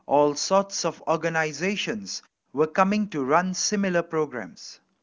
all sorts of organisations were coming to run similar programmes